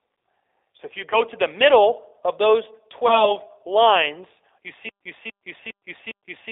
So if you go to the middle of those 12 lines, you see